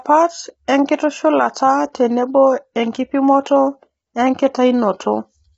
enkitushulata tenebo enkipimoto enkitaînoto